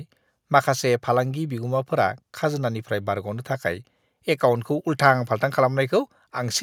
माखासे फालांगि बिगुमाफोरा खाजोनानिफ्राय बारग'नो थाखाय एकाउन्टखौ उल्थां-फाल्थां खालामनायखौ आं